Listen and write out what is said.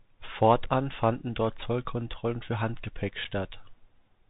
Fortan fanden dort Zollkontrollen für Handgepäck statt.